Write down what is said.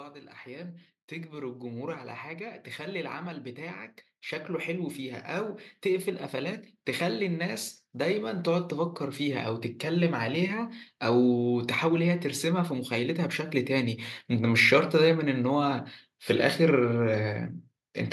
بعض الاحيان تجبر الجمهور على حاجة تخلي العمل بتاعك شكله حلو فيها او تقفل قفلات تخلي الناس دايما تقعد تفكر فيها او تتكلم عليها او تحاول هي ترسمها في مخيلتها بشكل تاني انت مش شرط دايما ان هو في الاخر آه، انت